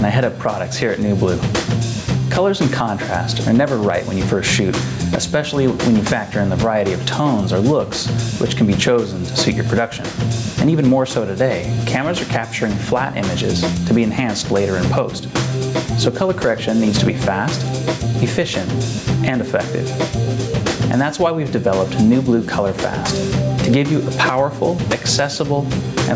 and I head up products here at NewBlue. Colors and contrast are never right when you first shoot, especially when you factor in the variety of tones or looks which can be chosen to suit your production. And even more so today, cameras are capturing flat images to be enhanced later in post. So color correction needs to be fast, efficient, and effective. And that's why we've developed NewBlue Color Fast to give you a powerful, accessible, and